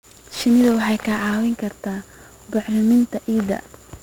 Shinnidu waxay kaa caawin kartaa bacriminta ciidda.